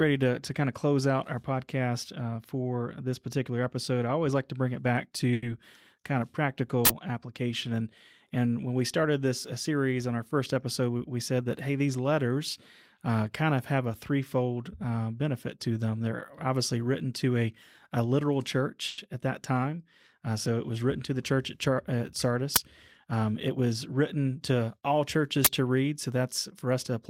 ready to, to kind of close out our podcast uh, for this particular episode, I always like to bring it back to kind of practical application. And and when we started this uh, series on our first episode, we, we said that hey, these letters uh, kind of have a threefold uh, benefit to them. They're obviously written to a, a literal church at that time. Uh, so it was written to the church at, Char- at Sardis. Um, it was written to all churches to read, so that's for us to